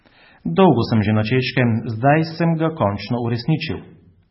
Dolgo sem že na Češkem, zdaj sem ga končno uresničil.